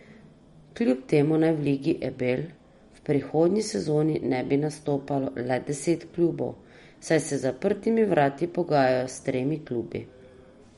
Kljub temu naj v Ligi Ebel v prihodnji sezoni ne bi nastopalo le deset klubov, saj se za zaprtimi vrati pogajajo s tremi klubi.